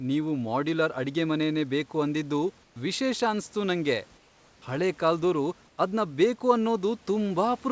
ನೀವು ಮಾಡ್ಯುಲರ್ ಅಡ್ಗೆಮನೆನೇ ಬೇಕು ಅಂದಿದ್ದು ವಿಶೇಷ ಅನ್ಸ್ತು ನಂಗೆ. ಹಳೇ ಕಾಲ್ದೋರು ಅದ್ನ ಬೇಕು ಅನ್ನೋದು ತುಂಬಾ